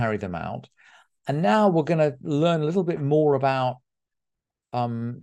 carry them out. And now we're going to learn a little bit more about um,